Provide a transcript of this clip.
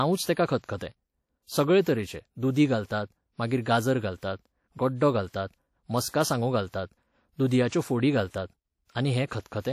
नांवूच तेका खतखतें. सगळे तरेचे, दुदी घालतात, मागीर गाजर घालतात, गड्डो घालतात, मस्का सांगो घालतात, दुदयाच्यो फोडी घालतात, आनी हें खतखतें